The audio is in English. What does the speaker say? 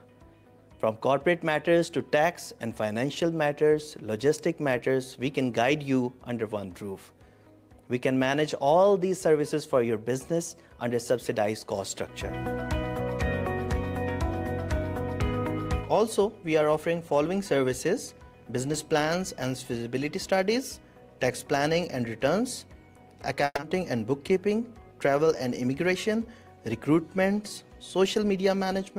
From corporate matters to tax and financial matters, logistic matters, we can guide you under one roof. We can manage all these services for your business under subsidized cost structure. Also, we are offering following services, business plans and feasibility studies, tax planning and returns, accounting and bookkeeping, travel and immigration, recruitments, social media management,